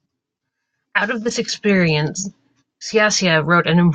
Out of this experience, Sciascia wrote an